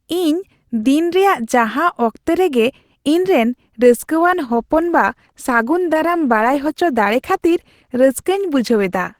ᱤᱧ ᱫᱤᱱ ᱨᱮᱭᱟᱜ ᱡᱟᱦᱟᱸ ᱚᱠᱛᱚ ᱨᱮᱜᱮ ᱤᱧᱨᱮᱱ ᱨᱟᱹᱥᱠᱟᱹᱣᱟᱱ ᱦᱚᱯᱚᱱᱵᱟ ᱥᱟᱹᱜᱩᱱ ᱫᱟᱨᱟᱢ ᱵᱟᱲᱟᱭ ᱦᱚᱪᱚ ᱫᱟᱲᱮ ᱠᱷᱟᱹᱛᱤᱨ ᱨᱟᱹᱥᱠᱟᱹᱧ ᱵᱩᱡᱷᱟᱹᱣ ᱮᱫᱟ ᱾